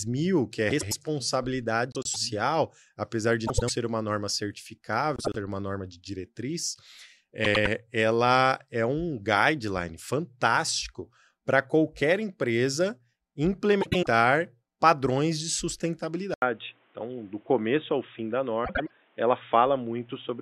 que é responsabilidade uhum. social, apesar de não ser uma norma certificável, ser uma norma de diretriz, é, ela é um guideline fantástico para qualquer empresa implementar padrões de sustentabilidade. Então, do começo ao fim da norma, ela fala muito sobre